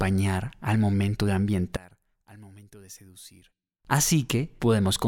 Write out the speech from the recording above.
acompañar, al momento de ambientar, al momento de seducir. Así que podemos